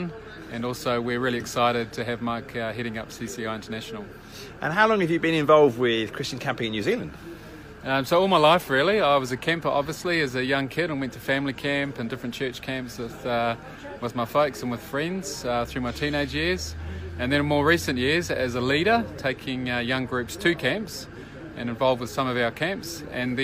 and also we're really excited to have Mike uh, heading up CCI International. And how long have you been involved with Christian camping in New Zealand? Um, so all my life, really, I was a camper, obviously, as a young kid, and went to family camp and different church camps with uh, with my folks and with friends uh, through my teenage years, and then in more recent years as a leader, taking uh, young groups to camps and involved with some of our camps, and